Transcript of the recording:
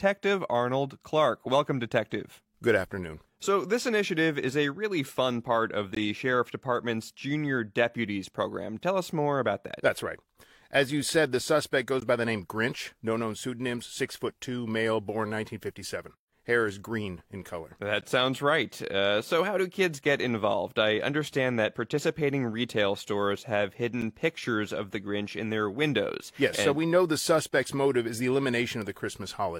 Detective Arnold Clark. Welcome, Detective. Good afternoon. So, this initiative is a really fun part of the Sheriff Department's Junior Deputies program. Tell us more about that. That's right. As you said, the suspect goes by the name Grinch, no known pseudonyms, six foot two, male, born 1957 hair is green in color. That sounds right. Uh, so, how do kids get involved? I understand that participating retail stores have hidden pictures of the Grinch in their windows. Yes, and- so we know the suspect's motive is the elimination of the Christmas holiday.